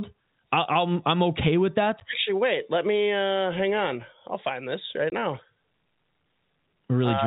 I, am I'm, okay with that. Actually, wait. Let me uh, hang on. I'll find this right now. We're really uh,